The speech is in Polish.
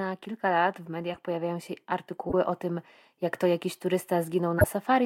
na kilka lat w mediach pojawiają się artykuły o tym, jak to jakiś turysta zginął na safari